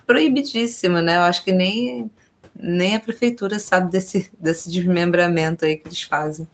proibidíssimo, né? Eu acho que nem, nem a prefeitura sabe desse, desse desmembramento aí que eles fazem.